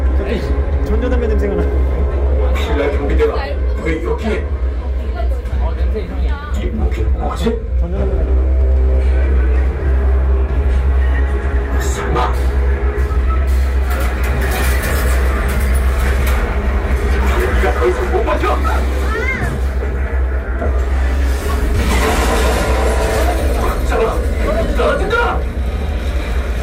전자담배 냄새가 나. 필라 경비대가 왜 여기에? 어, 냄새 이상해. 이 뭐지? 전자담배.